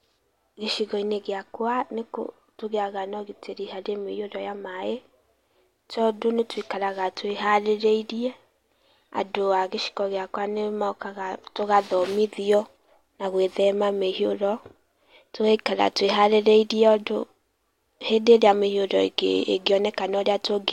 Gĩcigo-inĩ gĩakwa nĩ tũgĩaga na ũgitĩri harĩ mĩihũro ya maĩ tondũ nĩtũikaraga twĩharĩrĩirie, andũ a gĩcigo gĩakwa nĩmokaga tũgathomithio na gwĩhema mĩihũro tũgaikara twĩharĩrĩirie andũ hĩndĩ ĩrĩa mĩihũro ĩngĩ ĩngĩoneka ũrĩa